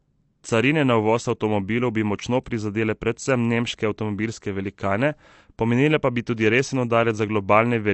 Carine na uvoz avtomobilov bi močno prizadele predvsem nemške avtomobilske velikane, pomenile pa bi tudi resen udarec za globalne